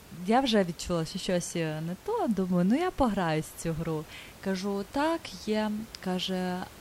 я вже відчула, що щось не то. Думаю, ну я пограюсь цю гру. Кажу, так, є. Каже,